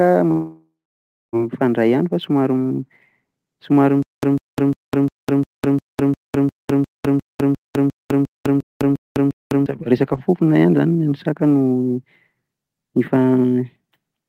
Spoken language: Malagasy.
mifandray tsy de ihany fa somary resaka fofona ihany izany ny saka no hifa-